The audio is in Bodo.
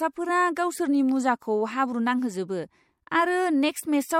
हौवासाफोरा गावसोरनि मुजाखौ हाब्रु नांहोजोबो आरो नेक्स्ट मेचआव